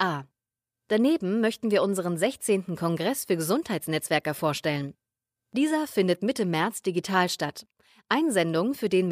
Daneben möchten wir unseren 16. Kongress für Gesundheitsnetzwerker vorstellen. Dieser findet Mitte März digital statt. Einsendungen für den